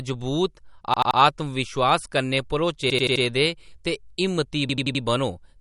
मजबूत, आत्मविश्वास कन्नै भरोचे दे ते हिम्मती बनो